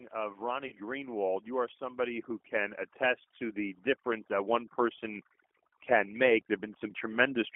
of Ronnie Greenwald? You are somebody who can attest to the difference that one person can make. There have been some tremendous